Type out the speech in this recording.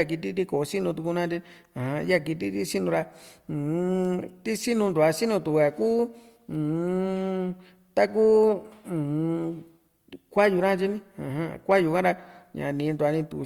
kiti kò´o sinu tu natye ni a yaa kiti ti sinu ra uum ti sinuntuva sinutu ku umm taku umm kua´yu nakatye ni uju kua´yu ka ra ña niintua nitu